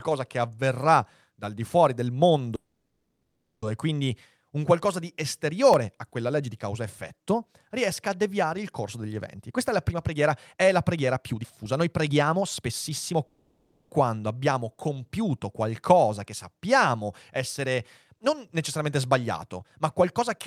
qualcosa che avverrà dal di fuori del mondo e quindi un qualcosa di esteriore a quella legge di causa-effetto, riesca a deviare il corso degli eventi. Questa è la prima preghiera, è la preghiera più diffusa. Noi preghiamo spessissimo quando abbiamo compiuto qualcosa che sappiamo essere non necessariamente sbagliato, ma qualcosa